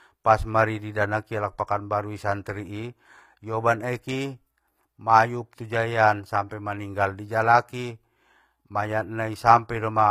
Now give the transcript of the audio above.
Pas maridi danaki alak pakanbarui santri i, ioban aeki, mayup tu jaean sampe maninggal, ijalaki mayat nai sampe doma,